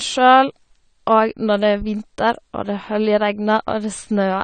sjøl òg når det er vinter, og det høljregner, og det snør.